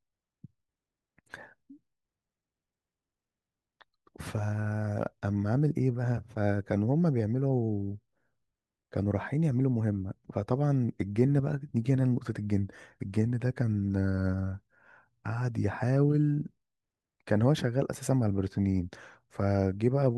فاما عامل ايه بقى فكانوا هم بيعملوا كانوا رايحين يعملوا مهمة فطبعا الجن بقى نيجي هنا لنقطة الجن الجن ده كان آه، قعد يحاول كان هو شغال اساسا مع البريطانيين فجه بقى ابوه